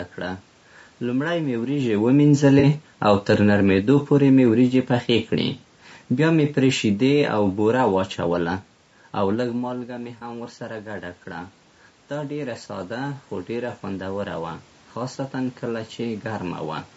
کړه. لومړی مې وریجې ومینځلې او تر نرمېدو پورې مې وریجې پخې کړې. بیا مې پرې شیدې او بوره واچوله او لږ مالګه مې هم ورسره ګډه کړه. دا ډېره ساده، خو ډېره خوندوره وه، خاصتاً کله چې ګرمه وه.